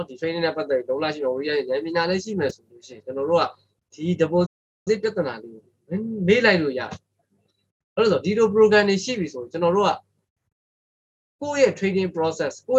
ဒီ training နဲ့ပတ်သက်လုံလရှိတော်ဝရိယဉာဏ်ပညာလည်းရှိမယ်ဆိုလို့ရှိရင်ကျွန်တော်တို့ကဒီ deposit ပြဿနာလေးကိုမေးလိုက်လို့ရတယ်အဲ့လို့ဆိုဒီလို program တွေရှိပြီဆိုကျွန်တော်တို့ကကိုယ့်ရဲ့ trading process ကို